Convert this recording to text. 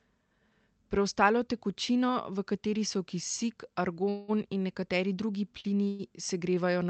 Preostalo tekočino, v kateri so kisik, argon in nekateri drugi plini, segrevajo